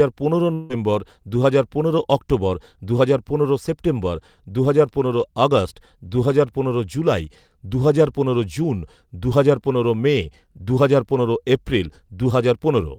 পনেরো নভেম্বর দুহাজার পনেরো অক্টোবর দুহাজার পনেরো সেপ্টেম্বর দুহাজার পনেরো আগস্ট দুহাজার পনেরো জুলাই দুহাজার পনেরো জুন দুহাজার পনেরো মে দুহাজার পনেরো এপ্রিল দুহাজার পনেরো